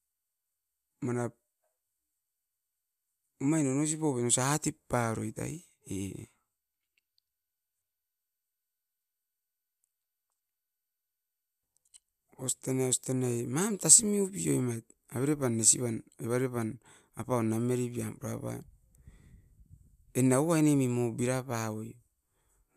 ma nat omain nonosipan osa hard